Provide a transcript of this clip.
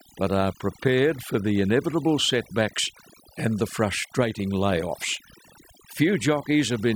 but are prepared for the inevitable setbacks and the frustrating layoffs. Few jockeys have